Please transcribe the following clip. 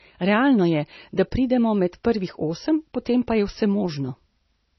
Realno je, da pridemo med prvih osem, potem pa je vse možno.